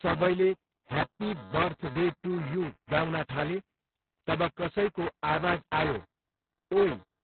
सबैले happy birthday to you गाउन थाले, तब कसैको आवाज आयो, ओई,